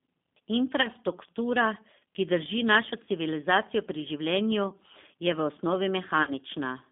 Infrastruktura, ki drži našo civilizacijo pri življenju, je v osnovi mehanična.